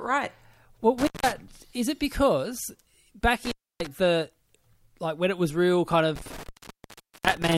right. Well, that, is it because back like the like when it was real kind of